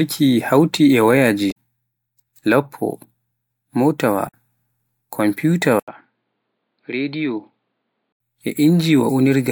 lamtarki hawti e wayaaji, lappo, motaawa, kompiyuwataawa, rediyo e injiwa unirgal.